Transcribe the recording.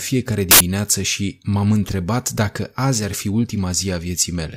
fiecare dimineață și m-am întrebat dacă azi ar fi ultima zi a vieții mele.